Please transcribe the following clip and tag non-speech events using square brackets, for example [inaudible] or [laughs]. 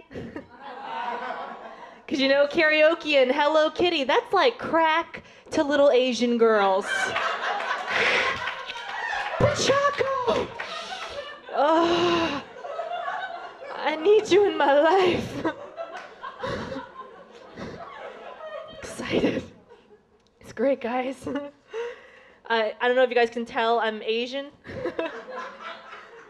Because [laughs] you know, karaoke and Hello Kitty, that's like crack to little Asian girls. [laughs] Pochacco! Oh, I need you in my life. [laughs] excited. It's great, guys. I, I don't know if you guys can tell, I'm Asian.